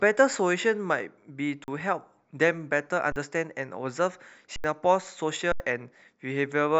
better solution might be to help them better understand and observe Singapore's social and behavioural